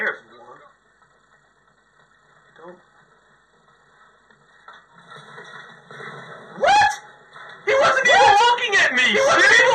there's one. Don't... seriously?